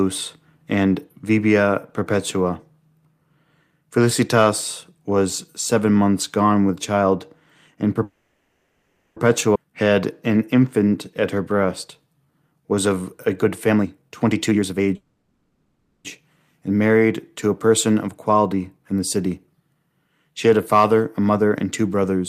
and Vibia Perpetua. Felicitas was seven months gone with child, and Perpetua had an infant at her breast, was of a good family, 22 years of age, and married to a person of quality in the city. She had a father, a mother, and two brothers.